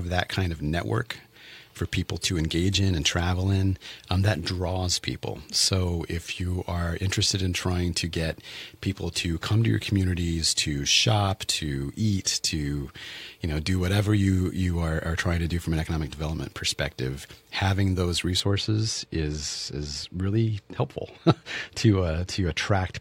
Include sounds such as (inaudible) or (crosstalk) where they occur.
that kind of network for people to engage in and travel in. Um, that draws people. So if you are interested in trying to get people to come to your communities to shop, to eat, to you know do whatever you you are, are trying to do from an economic development perspective, having those resources is is really helpful (laughs) to uh, to attract